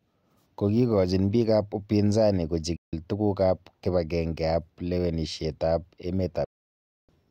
Kongiyochin biik ab upinzani kochigil tuguuk ab kibang'eng'e ab lewenisiet ab emet